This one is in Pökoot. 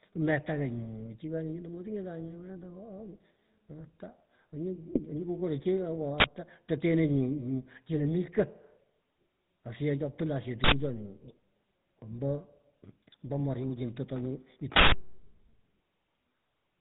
Metagha. nyu chi wena nyu lo matinyetanye wen, ondo oo oo ata onyu kokoroche awoo ata, tetenenyi. chino mi ko. Asiyech oo puley asiyech tukuchoni amoo moriku chino totonenyi tukwun fukuchon totonenyi tukwun.